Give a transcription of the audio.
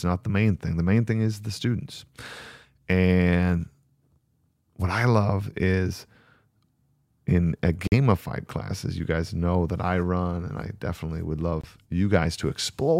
not the main thing. The main thing is the students. And what I love is in a gamified class, as you guys know that I run, and I definitely would love you guys to explore